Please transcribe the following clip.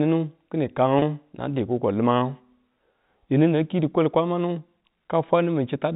ki̱ni kangu na di kuko lamangu yinu na ki diwal kwama nu ka fwa nimin chita